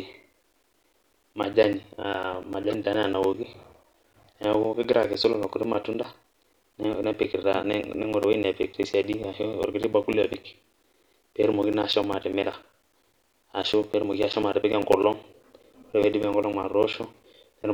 majani aa majani taa ena naoki , niaku kegira akesu lelo kuti matunda nepikita, ningoru ewuei nepik tesiadi ashu orkiti bakuli opik petumoki naa ashomo atimira ashu petumoki ashomo atipika enkolong . Ore pidip enkolong atoosho